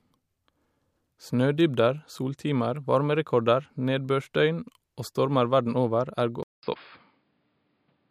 Snødybder, soltimer, varmerekorder, nedbørsdøgn og stormer verden over er godt stoff.